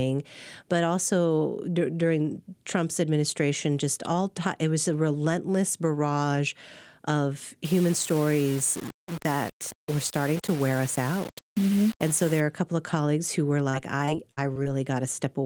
but also d- during Trump's administration, just all t- it was a relentless barrage of human stories that were starting to wear us out. Mm-hmm. And so there are a couple of colleagues who were like, I, I really got to step